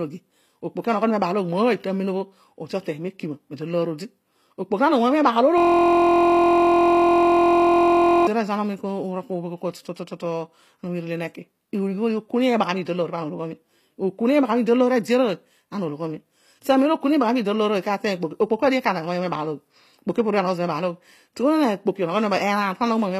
mōoytamen obho odi oteiyo me ta wme odi okpoki na nogho moiy obaalologhi ede aroiy bha ana umiin kua tutu tu bhi nele neki, ikoro ibaaghami bhi di talōor ede aroiy ana ologhomio. Amem iibaghanni idita loor oiy ka teiy okpoki okpo obol eko kanogho mobaal ologhi? Okpoki opo orue dio anogho aodi mebaal ōloghi, enaan kutanogho nwiy